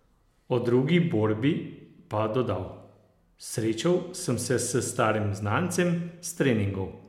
O drugi borbi pa dodal: "Srečal sem se s starim znancem s treningov.